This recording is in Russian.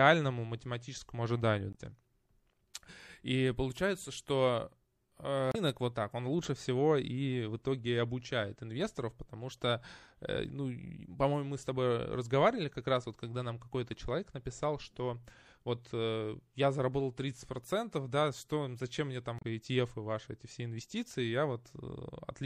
реальному математическому ожиданию И получается, что э, рынок вот так, он лучше всего и в итоге обучает инвесторов, потому что, э, ну, по-моему, мы с тобой разговаривали как раз вот, когда нам какой-то человек написал, что вот э, я заработал 30%, да, что, зачем мне там ваши ETF и ваши эти все инвестиции, я вот э,